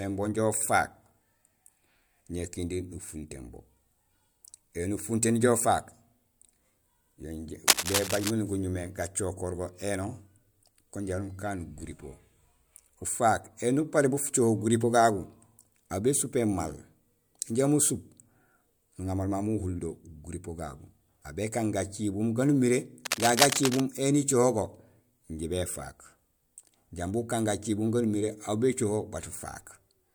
bo inja ufaak, ñé kindi nufuntéén bo. Éni ufuntéén injo ufaak bébaaj min guñumé gacokoor bo éno kung jaraam kaan guripo. Ufaak éni uparé bu fucoho guripo gagu, aw bésupéén maal i ja musup, naŋa maal mamu uwuhul do guripo gagu, aw békaan gacibum gaan umiré gagé gacibum éni écoho go injé béfaak. Jambi ukaan gacibum gaan umiré aw bécoho go bat ufaak;